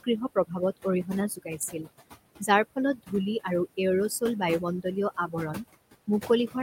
প্ৰভাৱত অৰিহণা যোগাইছিল, যাৰ ফলত ধূলি আৰু এয়েৰ'ছ'ল বায়ুমণ্ডলীয় আৱৰণ মুকলি হোৱাৰ